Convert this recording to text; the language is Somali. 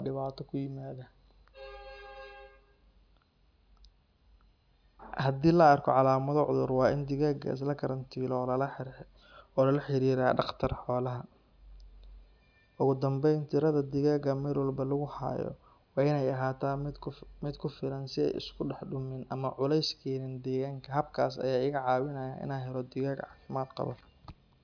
dhibaato ku yimaada. Haddii la arko calaamado cudur, waa in digaaggaas la karantiilo oo lala xiriiraa dhaqtar xoolaha. Ugu dambayn, tirada digaagga meel walba lagu hayo waa in ay ahaataa mid ku filan si aysan isku dhex dumin ama culeys u keenin deegaanka. Hababkaas ayaa iga caawinaya in aan helo digaag caafimaad qaba.